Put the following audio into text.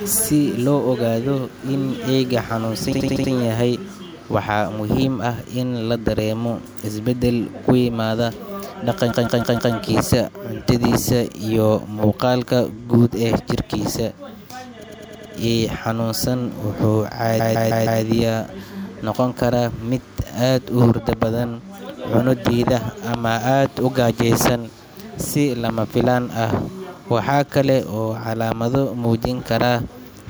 Si loo ogaado in eeyga xanuunsan yahay, waxaa muhiim ah in la dareemo isbedel ku yimaada dhaqankiisa, cuntadiisa, iyo muuqaalka guud ee jirkiisa. Eey xanuunsan wuxuu caadiyan noqon karaa mid aad u hurda badan, cunno diida, ama aad u gaajeysan si lama filaan ah. Waxa kale oo calaamado muujin kara